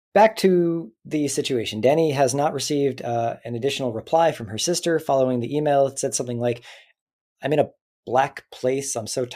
back to the situation. Danny has not received uh, an additional reply from her sister following the email. It said something like, "I'm in a black place. I'm so